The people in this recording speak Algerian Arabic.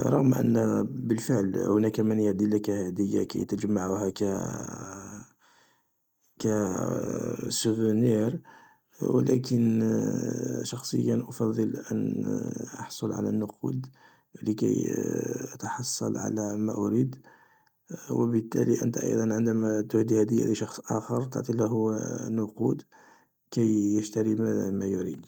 رغم أن بالفعل هناك من يهدي لك هدية تجمعها كسوفونير، ولكن شخصيا أفضل أن أحصل على النقود لكي أتحصل على ما أريد و بالتالي أنت كذلك عندما تهدي هدية لشخص آخر، تعطي له نقود كي يشتري ما يريد.